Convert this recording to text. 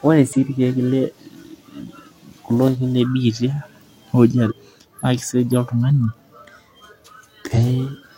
ore irkeek lee bitia looji ARVs naa kisaidia oltung'ani